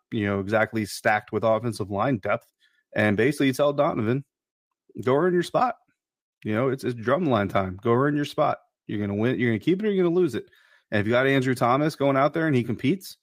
you know exactly stacked with offensive line depth, and basically you tell Donovan, go earn your spot. You know, it's it's drumline time. Go earn your spot. You're gonna win. You're gonna keep it. or You're gonna lose it. And if you got Andrew Thomas going out there and he competes